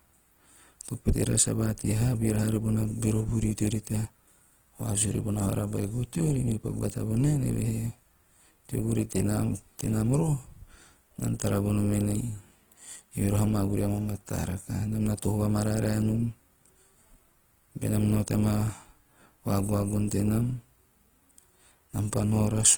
vatei vira haari bona bero vuri teori tea vasusu ribono vahara beiko teorri meori paku bata vorien, eve he teo vuri tenam roho naa na tara vonom enei, eiroho a maa vuri a maa mataa rakaha. Nam na toho vamararae nom, benam nao tea maa vagoagon tenam, nam pa nao